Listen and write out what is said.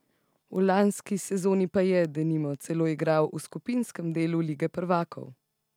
V lanski sezoni pa je, denimo, celo igral v skupinskem delu lige prvakov!